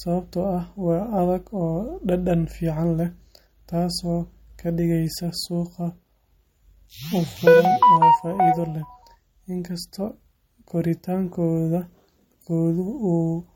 waa adag oo dhadhan fiican leh, taasoo ka dhigaysa suuqa u furan oo faa’iido leh. Inkastoo koritaankoodu uu